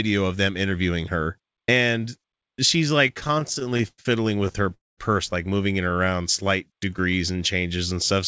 video of them interviewing her, and she's like constantly fiddling with her purse, like moving it around slight degrees and changes and stuff.